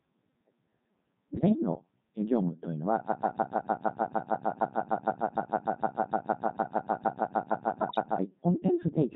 で、メインの業務というのはいコンテンツ提